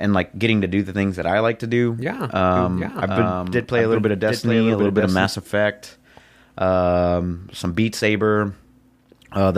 and like getting to do the things that I like to do. Yeah. Um, I be- did play a little bit of Destiny, a little bit of Mass Effect, um, some Beat Saber. Uh, the